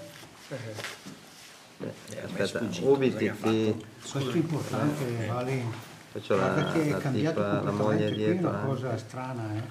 eh. aspetta Ubi ti, questo è importante eh. Vale faccio ah, la, la, è cambiato tipa, la moglie dietro è una eh. cosa strana eh.